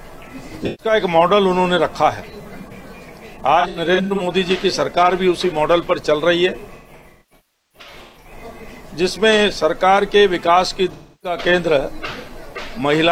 एक मॉडल उन्होंने रखा है आज नरेंद्र मोदी जी की सरकार भी उसी मॉडल पर चल रही है जिसमें सरकार के विकास की केंद्र